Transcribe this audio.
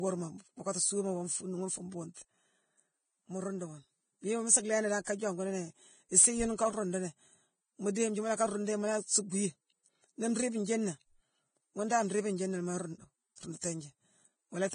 wuurma mu kottu suuama woo fuune ghune fuu mbuune-té-mu ruundu ghune. Wiima mu su lhééni dan ka jongu nini isiiyune kaa ruundu ni, mu dééme jii, mu lacka ruundu yi, mu la suuckbu yi. Nii nriibe njiina, mune dan nriibe njiina mu la ruundu, ruundutii jii. Mu wéélati